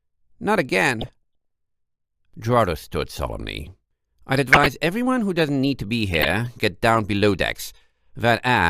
Not again. Gerardo stood solemnly. I'd advise everyone who doesn't need to be here, get down below decks. That